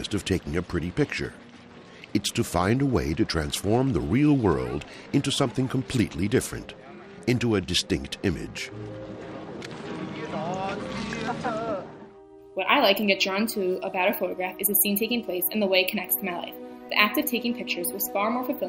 of taking a pretty picture. It's to find a way to transform the real world into something completely different, into a distinct image. What I like and get drawn to about a photograph is the scene taking place and the way it connects to my life. The act of taking pictures was far more fulfilling